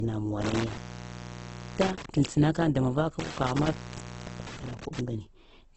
namuwa saŋsənaka damavaku ŋgane